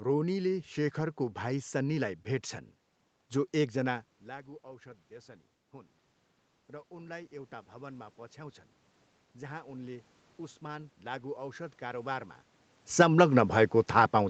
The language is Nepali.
रोनीले शेखरको भाइ सन्नीलाई भेट्छन्, जो एकजना लागुऔषध व्यसनी हुन्, र उनलाई एउटा भवनमा पछ्याउँछन्, जहाँ उनले उस्मान लागुऔषध कारोबारमा संलग्न भएको थाहा